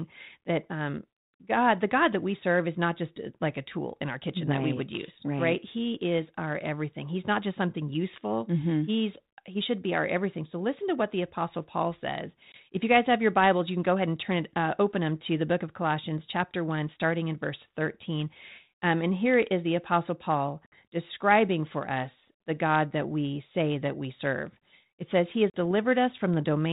that, um, God, the God that we serve is not just uh, like a tool in our kitchen right, that we would use, right. right. He is our everything. He's not just something useful. Mm-hmm. He's he should be our everything. So listen to what the apostle Paul says. If you guys have your Bibles, you can go ahead and turn it, uh, open them to the book of Colossians, chapter one, starting in verse 13. Um, and here is the apostle Paul describing for us the God that we say that we serve. It says, He has delivered us from the domain